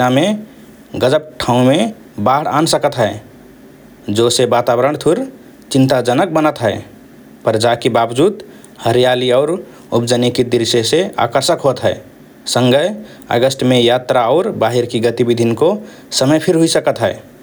महिनामे गजब ठाउन्मे बाढ आन सकत हए, जोसे वातावरणके थुर चिन्ताजनक बनात हए पर जाकि बावजुद, हरियाली और उब्जनिकि दृश्यसे आकर्षक होत हए । सँगए, अगस्टमे यात्रा और बाहिरकि गतिविधिन्को समय फिर हुइसकत हए